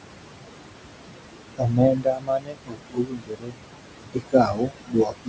Omenda mane ok owinjore ikaw dwoki,